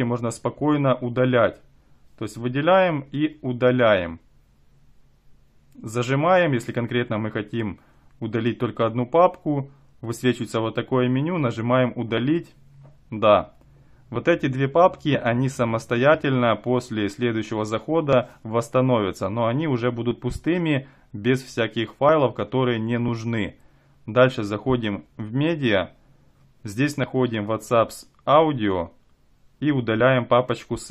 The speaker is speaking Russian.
можно спокойно удалять. То есть выделяем и удаляем. Зажимаем, если конкретно мы хотим удалить только одну папку – высвечивается вот такое меню, нажимаем «Удалить». Да. Вот эти две папки, они самостоятельно после следующего захода восстановятся, но они уже будут пустыми, без всяких файлов, которые не нужны. Дальше заходим в «Медиа». Здесь находим WhatsApp с аудио и удаляем папочку